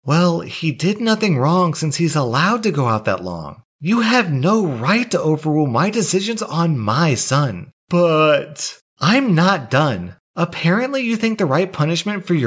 Well, he did nothing wrong since he's allowed to go out that long. You have no right to overrule my decisions on my son. But I'm not done. Apparently, you think the right punishment for your